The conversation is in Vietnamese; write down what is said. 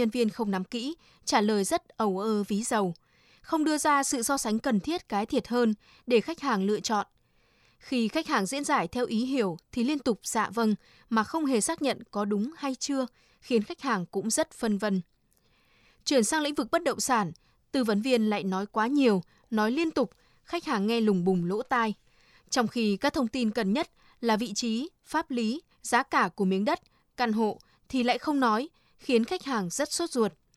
nhân viên không nắm kỹ, trả lời rất ẩu ơ ví dầu, không đưa ra sự so sánh cần thiết cái thiệt hơn để khách hàng lựa chọn. Khi khách hàng diễn giải theo ý hiểu thì liên tục dạ vâng mà không hề xác nhận có đúng hay chưa, khiến khách hàng cũng rất phân vân. Chuyển sang lĩnh vực bất động sản, tư vấn viên lại nói quá nhiều, nói liên tục, khách hàng nghe lùng bùng lỗ tai. Trong khi các thông tin cần nhất là vị trí, pháp lý, giá cả của miếng đất, căn hộ thì lại không nói, khiến khách hàng rất sốt ruột.